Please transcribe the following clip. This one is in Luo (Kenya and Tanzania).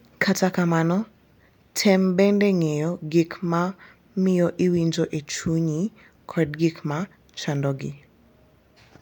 Kata kamano, tem bende ng’eyo gik ma miyo iwinjo e chunyi kod gik ma chandogi.